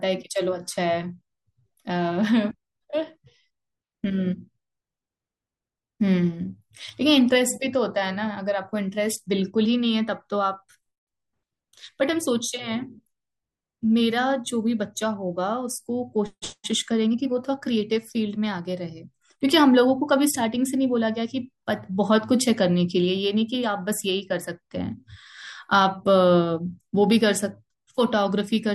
है कि चलो अच्छा है अ, हम्म हम्म लेकिन इंटरेस्ट भी तो होता है ना अगर आपको इंटरेस्ट बिल्कुल ही नहीं है तब तो आप बट हम सोचते हैं मेरा जो भी बच्चा होगा उसको कोशिश करेंगे कि वो थोड़ा क्रिएटिव फील्ड में आगे रहे क्योंकि हम लोगों को कभी स्टार्टिंग से नहीं बोला गया कि बत- बहुत कुछ है करने के लिए ये नहीं कि आप बस यही कर सकते हैं आप अ, वो भी कर सकते फोटोग्राफी कर